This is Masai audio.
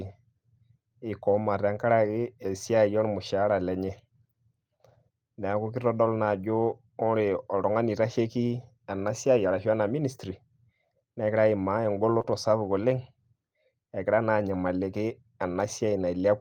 ikoma tenkaraki esiai ormushaara lenye. Neeku kitodolu naa ajo ore oltung'ani oitasheki enasiai arashu ena Ministry ,negira aimaa egoloto sapuk oleng',egira naa anyamaliki ena siai nailepua